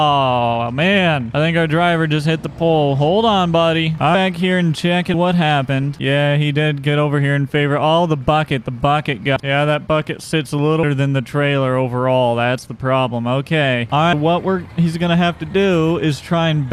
Oh, man. I think our driver just hit the pole. Hold on, buddy. All right, back here and check check what happened. Yeah, he did get over here in favor. All oh, the bucket. The bucket got Yeah, that bucket sits a little than the trailer overall. That's the problem. Okay. All right, what we're he's going to have to do is try and